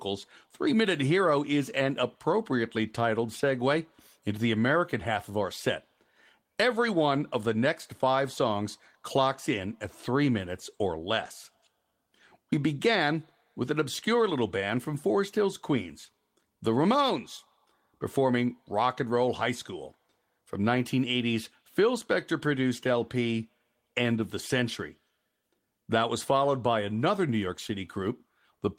vocals, Three Minute Hero is an appropriately titled segue into the American half of our set. Every one of the next five songs clocks in at three minutes or less. We began with an obscure little band from Forest Hills, Queens, the Ramones, performing Rock and Roll High School from 1980's Phil Spector produced LP, End of the Century. That was followed by another New York City group, the